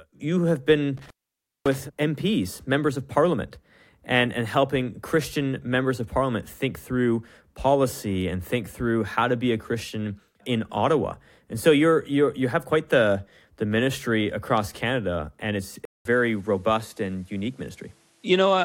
you have been with MPs, members of parliament, and, and helping Christian members of parliament think through policy and think through how to be a Christian in Ottawa. And so you're you you have quite the the ministry across Canada, and it's it's a very robust and unique ministry. You know,